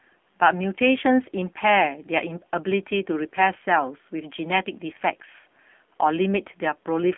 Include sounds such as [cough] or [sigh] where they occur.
but mutations impair their [unintelligible] ability to repair cells with genetic defects or limit their